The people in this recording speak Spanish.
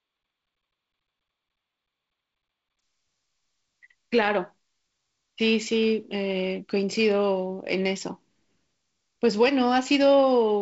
Claro, sí, sí, eh, coincido en eso. Pues bueno, ha sido